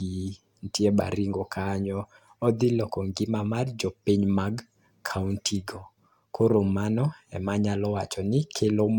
gi ntie Baringo kanyo odhi loko ngima mar jopiny mag kaunti go. Koro mago emanyalo wacho ni kelo